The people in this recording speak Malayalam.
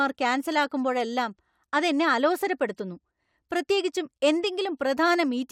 കാൻസൽ ആക്കുമ്പോഴെല്ലാം അത് എന്നെ അലോസരപ്പെടുത്തുന്നു, പ്രത്യേകിച്ചും എന്തെങ്കിലും പ്രധാന മീറ്റിംഗ്